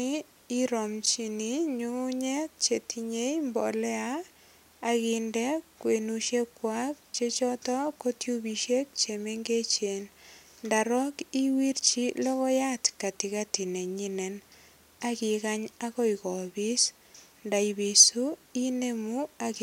iromchini nyungunyek chetinye mbolea ak inde kwenusiekwai chechoto ko tyubisiek chemengechen. Ndarok owirchi logoyat katikati nenyinet ak ikany agoi kopis, ndaipisu inemu ak